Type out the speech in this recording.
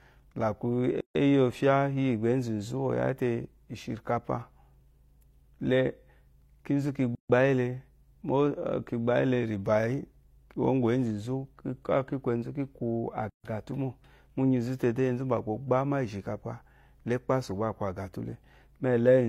Gbà kì yi éyi íyì ɔfyá iyì íyì gbà ěnzu nzú ɔ̀ yâ yí te ìshìrìkapa. Le, kínzú ki gba yí ele, mó ki gba yí ele rìbà yí kwuwó ŋgwù ěnzù nzú ki kwu àgàtú mô. Múnyinzu te de enzu mbà gbà o gbámà íyì ishirikapa la ɛ́kpásù gbá a kwu àgàtú le, mó ɛ̀lɔ́yì